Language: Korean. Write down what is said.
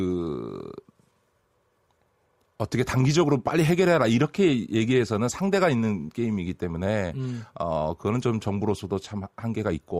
어떻게 단기적으로 빨리 해결해라 이렇게 얘기해서는 상대가 있는 게임이기 때문에 음. 어 그거는 좀 정부로서도 참 한계가 있고